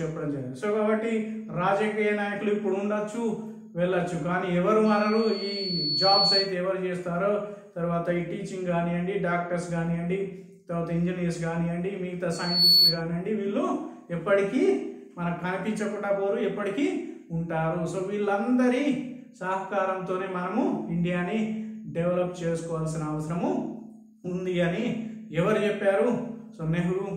చెప్పడం జరిగింది సో కాబట్టి రాజకీయ నాయకులు ఇప్పుడు ఉండొచ్చు వెళ్ళచ్చు కానీ ఎవరు మారరు ఈ జాబ్స్ అయితే ఎవరు చేస్తారో తర్వాత ఈ టీచింగ్ కానివ్వండి డాక్టర్స్ కానివ్వండి తర్వాత ఇంజనీర్స్ కానివ్వండి మిగతా సైంటిస్టులు కానివ్వండి వీళ్ళు ఎప్పటికీ మనకు కనిపించకుండా పోరు ఎప్పటికీ ఉంటారు సో వీళ్ళందరి సహకారంతోనే మనము ఇండియాని డెవలప్ చేసుకోవాల్సిన అవసరము ఉంది అని ఎవరు చెప్పారు సో నెహ్రూ